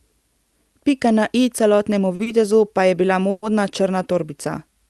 Pika na i celotnemu videzu pa je bila modna črna torbica.